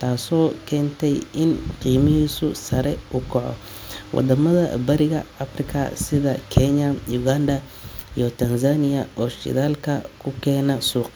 taasoo keentay in qiimihiisu sare u kaco. Wadamada Bariga Afrika sida Kenya, Uganda iyo Tanzania oo shidaalka ka keena suuqyada